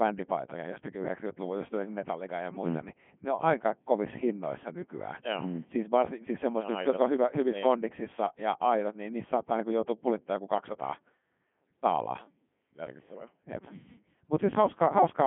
retrobändipaitoja jostakin 90-luvun, jostakin Metallica ja muita, mm. niin ne on aika kovissa hinnoissa nykyään. Mm. Siis, varsi, siis semmoista, jotka, jotka on hyvä, hyvissä niin. kondiksissa ja aidot, niin niissä saattaa niin joutua pulittaa joku 200 taalaa. Järkyttävää. Jep. Mutta siis hauskaa, hauskaa